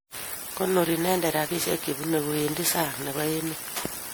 Konori inet rapisiek che pune kwendi sang nepo emet